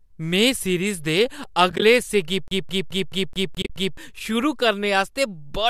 में सीरीज़ दे अगले हिस्से गी शुरू करने आस्तै